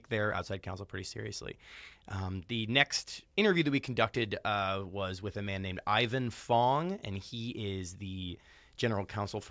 their outside counsel pretty seriously. Um, the next interview that we conducted uh, was with a man named Ivan Fong, and he is the general counsel for